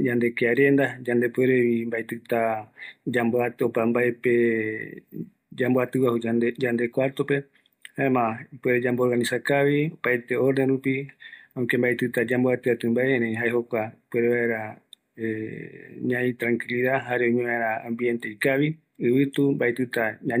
kearenda rupi, aikatuta ñamoñejiro oyeesa kavi baera